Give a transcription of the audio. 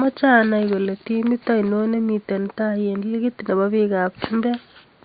Amache anai kole timit ngori nemiten tai eng ligit nebo biikap chumbek